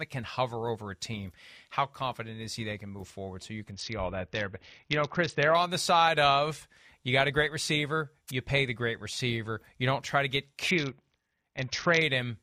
that can hover over a team. How confident is he they can move forward? So you can see all that there. But, you know, Chris, they're on the side of you got a great receiver, you pay the great receiver, you don't try to get cute and trade him